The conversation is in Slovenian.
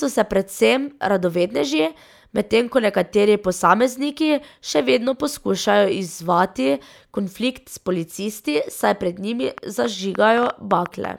so se predvsem radovedneži, medtem ko nekateri posamezniki še vedno poskušajo izzvati konflikt s policisti, saj pred njimi zažigajo bakle.